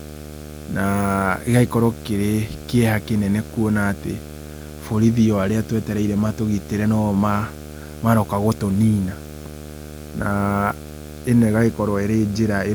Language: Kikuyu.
na gĩgakorwo kĩrĩ kĩeha kĩnene, kuona atĩ borithi arĩa twetereire matũgitĩre no o maroka gũtũnina, na ĩno ĩgakorwo arĩ njĩra